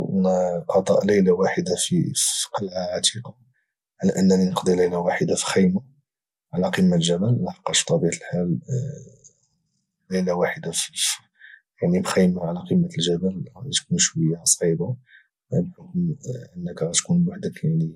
القضاء ليله واحده في قلعه عتيقه على انني نقضي ليله واحده في خيمه على قمه جبل لحقاش بطبيعه الحال ليله واحده على قمه جبل غادي تكون شويه صعيبه صعيبه بحكم غادي تكون بوحدك يعني